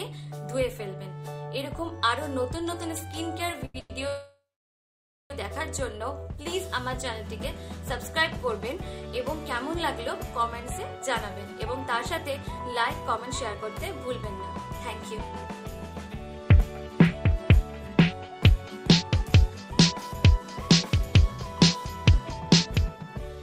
ধুয়ে ফেলবেন এরকম আরও নতুন নতুন স্কিন কেয়ার ভিডিও দেখার জন্য প্লিজ আমার চ্যানেলটিকে সাবস্ক্রাইব করবেন এবং কেমন লাগলো কমেন্টসে জানাবেন এবং তার সাথে লাইক কমেন্ট শেয়ার করতে ভুলবেন না থ্যাংক ইউ